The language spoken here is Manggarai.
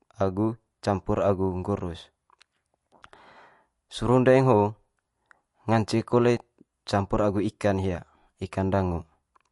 agu campur agu nggurus. Serundeng ho'o ngance kole campur agu ikan hia, ikan dango.